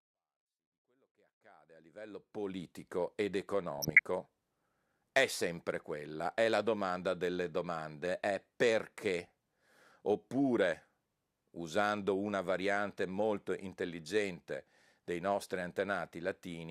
farsi di quello che accade a livello politico ed economico è sempre quella, è la domanda delle domande, è perché? Oppure, usando una variante molto intelligente dei nostri antenati latini,